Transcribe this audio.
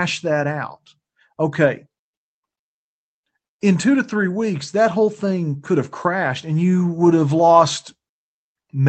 that out. Okay, in two to three weeks, that whole thing could have crashed and you would have lost